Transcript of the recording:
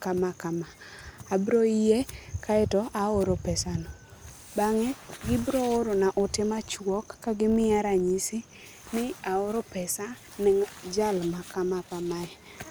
kama kama, abiro yie, kaeto aoro pesa no. Bangé, gibiro oro na ote machuok, kagi miya ranyisi ni aoro pesa ne jal ma kama kama,